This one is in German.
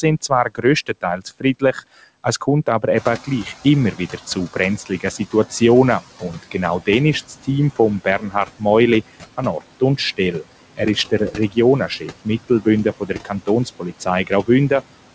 sind zwar größtenteils friedlich, es kommt aber eben gleich immer wieder zu brenzligen Situationen. Und genau den ist das Team von Bernhard Meuli an Ort und Stelle. Er ist der Regionenchef Mittelbünde von der Kantonspolizei Graubünden und